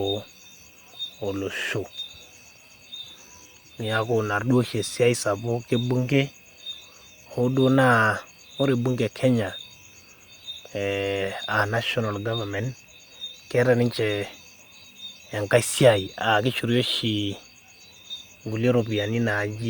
olosho. Neaku ina duoshi esiai sapuk ebunge hooduo naa ore bunge e kenya [eeh[ [aa] national government[csm keata ninche engai siai aakeishori oshi nkulie ropiani najii